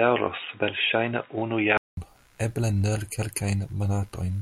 daŭros verŝajne unu jaron, eble nur kelkajn monatojn...